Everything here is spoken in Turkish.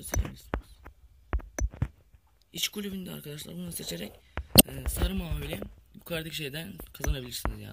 seçebilirsiniz iç kulübünde arkadaşlar bunu seçerek e, sarı maviyle yukarıdaki şeyden kazanabilirsiniz yani.